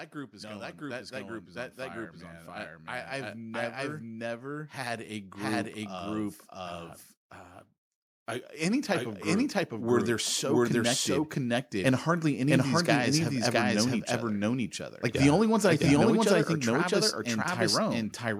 No, that group is going. That that group is on fire, man. I, I I've never had a group of uh, any type of group where they're so connected, and hardly any of these guys have ever known each other. Like yeah. the only ones that I think know each other are Travis and Tyrone